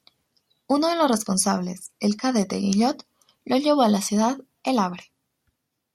Uno de los responsables, el cadete Guillot, lo llevó a la ciudad El Havre.